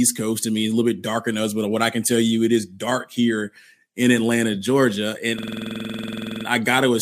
East Coast, I mean, a little bit darker than us, but what I can tell you, it is dark here in Atlanta, Georgia. And I got to